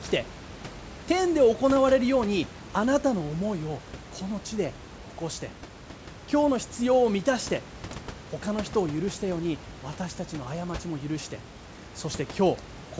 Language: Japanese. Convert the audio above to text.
来て。天で行われるように、あなたの思いをこの地で起こして。今日の必要を満たして。他の人を許したように、私たちの過ちも許して。そして今日、こ